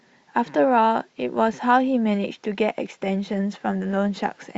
after all IT was how he managed to get extensions from the loan shark